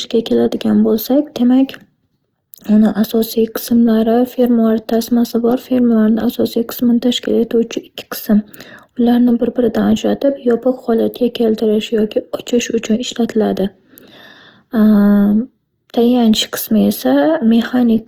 keladigan bo'lsak, demak, uni asosiy qismlari - fermoar tasmasi bor. Fermoarni asosini tashkil etuvchi ikki qism ularni bir biridan ajratib yopiq holatga keltirish yoki ochish uchun ishlatiladi. Tayanch qismi esa mexanik